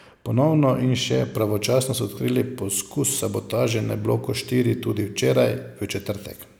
Ponovno in še pravočasno so odkrili poskus sabotaže na bloku štiri tudi včeraj, v četrtek.